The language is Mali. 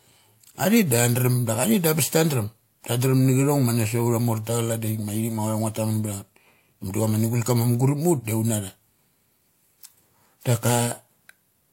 Athe da thandrem daka athe da abes tan drem. Tandrem na chathong ma na soth a auth amorta calan da ithik ma calan da ithik ma ithik ma ngua ve ngua tamman btha ngeth. Da chama nugul kama ma mugurup ma utha de un na. Daka